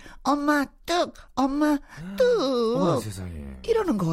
엄마 뚝 엄마 뚝 이러는